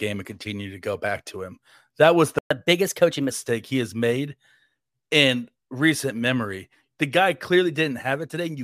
game and continue to go back to him. That was the biggest coaching mistake he has made in recent memory. The guy clearly didn't have it today, and you